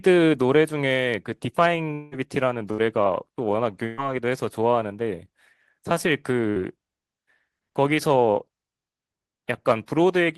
위키드 노래 중에 그 디파잉 그래비티라는 노래가 또 워낙 유명하기도 해서 좋아하는데 사실 그 거기서 약간 브로드웨이